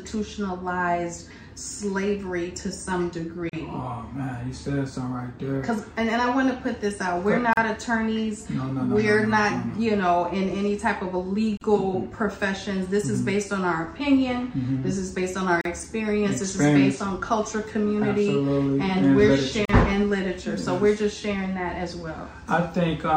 institutionalized? slavery to some degree. Oh man, you said something right there. Cause and, and I want to put this out. We're not attorneys. No, no, no, We're not, you know, in any type of a legal mm -hmm. professions. This mm -hmm. is mm-hmm. based on our opinion. Mm -hmm. This is based on our experience. experience. This is based on culture, community, Absolutely. and, and we're sharing and literature. Yes. So we're just sharing that as well. I think um,